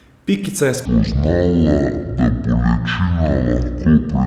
Pikica je spoznala, da bolečina lahko